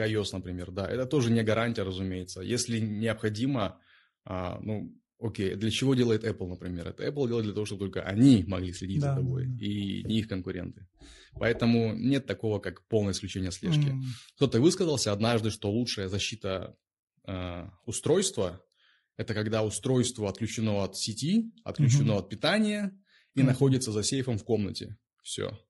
iOS, например, да. Это тоже не гарантия, разумеется. Если необходимо, а, ну, окей, для чего делает Apple, например? Это Apple делает для того, чтобы только они могли следить да, за тобой, да, да. и не их конкуренты. Поэтому нет такого, как полное исключение слежки. Mm. Кто-то высказался однажды, что лучшая защита э, устройства – это когда устройство отключено от сети, отключено mm-hmm. от питания и mm-hmm. находится за сейфом в комнате все,